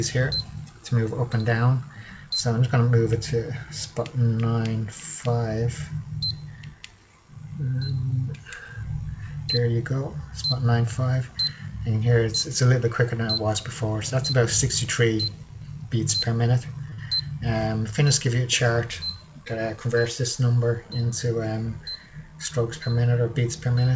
here to move up and down. So I'm just going to move it to spot 9, 5. Mm, there you go, spot 9, 5. And here it's, it's a little bit quicker than it was before. So that's about 63 beats per minute. Um, Finis give you a chart that uh, converts this number into um, strokes per minute or beats per minute,